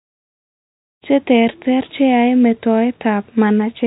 Miten tuguk cheterter cheyoe metoet ab manacheet